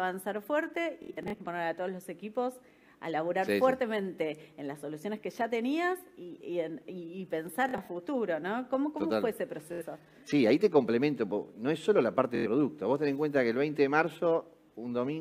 a avanzar fuerte y tenés que poner a todos los equipos a laburar fuertemente en las soluciones que ya tenías y, pensar a futuro, ¿no? ¿Cómo, fue ese proceso? Sí, ahí te complemento, no es solo la parte producto. Vos tenés en cuenta que el 20 de marzo, un domingo,